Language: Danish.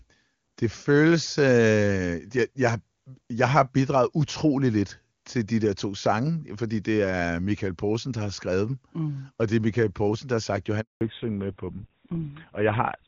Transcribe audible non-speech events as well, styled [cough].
[clears throat] det føles... Øh, jeg, jeg, jeg har bidraget utrolig lidt til de der to sange, fordi det er Michael Poulsen, der har skrevet dem. Mm. Og det er Michael Poulsen, der har sagt, Johan, ikke synge med på dem? Mm. Og jeg har